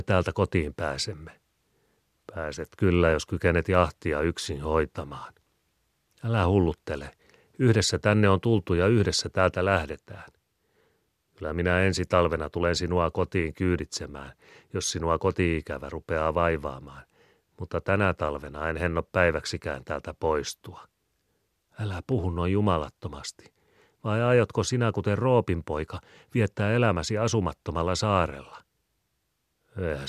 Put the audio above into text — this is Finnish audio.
täältä kotiin pääsemme. Pääset kyllä, jos kykenet jahtia yksin hoitamaan. Älä hulluttele – Yhdessä tänne on tultu ja yhdessä täältä lähdetään. Kyllä minä ensi talvena tulen sinua kotiin kyyditsemään, jos sinua kotiikävä rupeaa vaivaamaan, mutta tänä talvena en henno päiväksikään täältä poistua. Älä puhu noin jumalattomasti. Vai aiotko sinä, kuten Roopin poika, viettää elämäsi asumattomalla saarella? Eihän